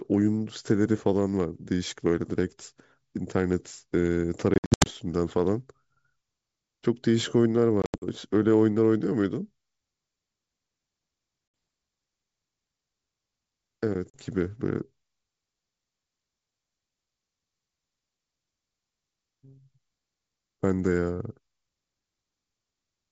oyun siteleri falan var. Değişik böyle direkt internet e, tarayıcı üstünden falan. Çok değişik oyunlar vardı. Hiç Öyle oyunlar oynuyor muydun? Evet gibi böyle. Ben de ya.